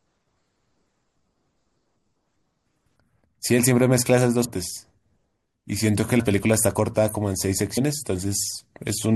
Sí, él siempre mezcla esas dos partes y siento que la película está cortada como en seis secciones, entonces es